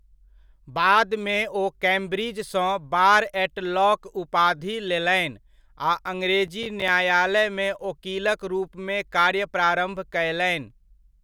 बादमे ओ कैम्ब्रिज सँ बार ऐट लऽ कऽ उपाधि लेलनि आ अङ्ग्रेजी न्यायालमे ओकीलक रूपमे कार्य प्रारम्भ कयलनि।